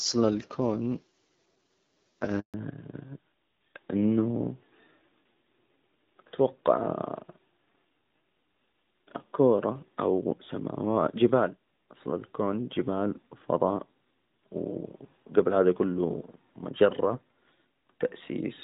أصل الكون، إنه أتوقع، الكرة أو سماوة ، جبال أصل الكون، جبال وفضاء، وجبل هذا كله مجرة تأسيس